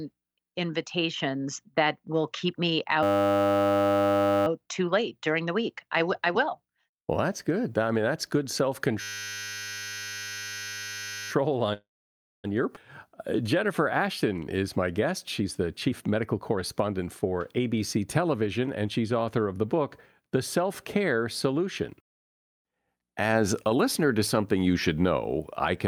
invitations that will keep me out too late during the week. I, w- I will. Well, that's good. I mean, that's good self control on your Jennifer Ashton is my guest. She's the chief medical correspondent for ABC Television, and she's author of the book, The Self Care Solution. As a listener to something you should know, I can